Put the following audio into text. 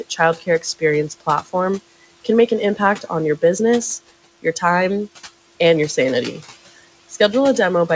childcare experience platform can make an impact on your business, your time, and your sanity. Schedule a demo by